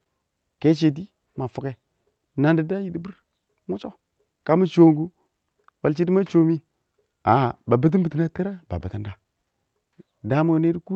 kɛshɔ dɪ ma fukɛ dɪ daam yɪdɪbɪr ɪng wushɔ ka mɪ shɔm kʊ ba shɛdɔ ma shɔɔ wɪ aah babitum bitu a tɛra ah ba titun da? ɪng daam wɔnɛ yiɪdɪkʊn